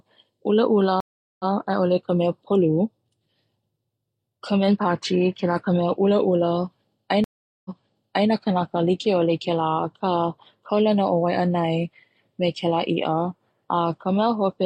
ulaʻula ai ʻole ka mea polu, ka manpachi kela ka mea ʻulaʻula ʻai na kanaka likeʻole i kela, aka kaulana o waiʻanae me kela iʻa ka mea hope